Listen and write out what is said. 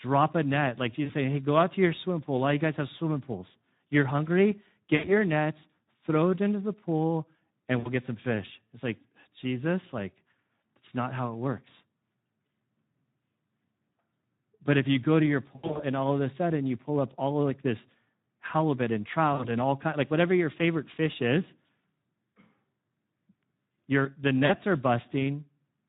drop a net. Like Jesus saying, hey, go out to your swimming pool. A lot of you guys have swimming pools. You're hungry, get your nets, throw it into the pool, and get some fish. It's like, Jesus, like, that's not how it works. But if you go to your pool and all of a sudden you pull up all like this halibut and trout and all kind, like whatever your favorite fish is, your the nets are busting.